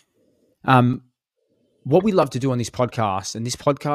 um, what we love to do on this podcast, and this podcast